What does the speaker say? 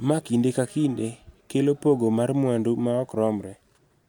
Ma kinde ka kinde kelo pogo mar mwandu ma ok romre.